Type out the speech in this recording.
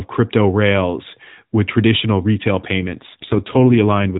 of crypto rails with traditional retail payments. So, totally aligned with